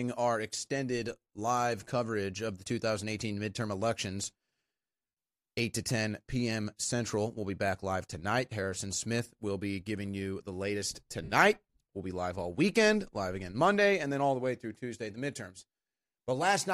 our extended live coverage of the 2018 midterm elections. 8 to 10 p.m. Central. We'll be back live tonight. Harrison Smith will be giving you the latest tonight. We'll be live all weekend, live again Monday, and then all the way through Tuesday, the midterms. But last